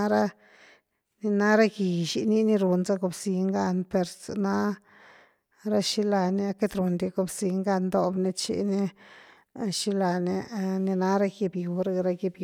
ra-ni ná ra gix’i nii ni run za gob ziny gan, za na ra xilá ni queity run di gob zimy gan gindob ni chi ni, xila ni-ni na ara gye biu rh ra gye